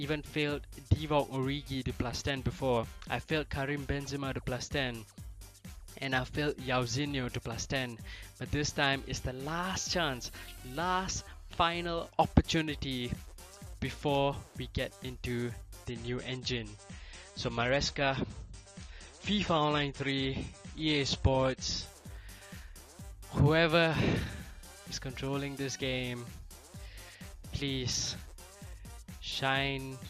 even failed Divock Origi to plus 10 before. I failed Karim Benzema to plus 10 and I failed Yauzinho to plus 10. But this time it's the last chance, last final opportunity before we get into the new engine. So Maresca, FIFA Online 3, EA Sports, whoever is controlling this game, please shine,